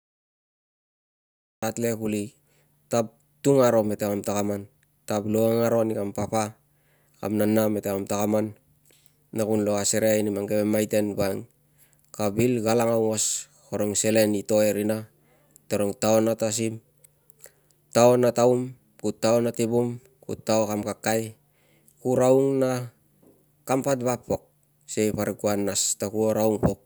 alakat le kuli tab tung aro mete takaman, tab longong aro ani kam papa, kam nana mete kam takaman na kun lo asereai ni mang keve maiten woiang ka vil galang aungos karong selen i to e rina, tarung taoa ni tasim, taoa na taum, ku taoa na tivum, ku taoa kam kakai, ku raung na kam patvap pok sikei parik kua nas ta kuo raung pok